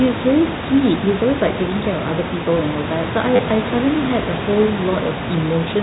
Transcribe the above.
is very sweet he is always like taking care of other people and all that so I I suddenly had a whole lot of emotions